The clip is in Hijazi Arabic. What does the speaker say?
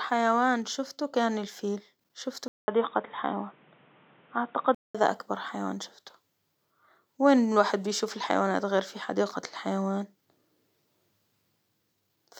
حيوان شفته كان الفيل، شفته في حديقة الحيوان، أعتقد هذا أكبر حيوان شفته، وين الواحد يشوف الحيوانات غير في حديقة الحيوان؟